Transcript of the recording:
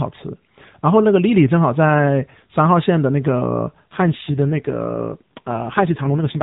好吃。然后那个丽丽正好在三号线的那个汉西的那个呃汉西长隆那个星